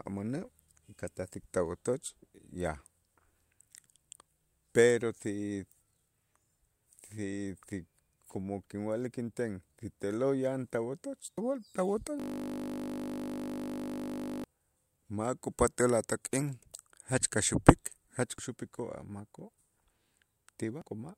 amänä' katasik tawotoch ya, pero si si si como kinwa'lik inten si te'lo' yan tawotoch tawo tawotoch ma' kupat'äl a' tak'in jach kaxupik jach kuxupikoo' a' makoo' ti banco ma',